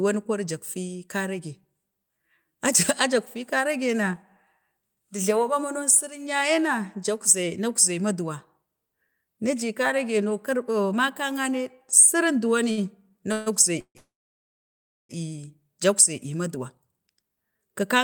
duwan kori jakfi karage, aje ajakfi karafe na dujlaba ma iwan sirin yaye na jak zai, nak zai ee maduwam, ni je karege no karvo, or makannyuw sirin duwoni nak zai ce jak zai ce maduwa,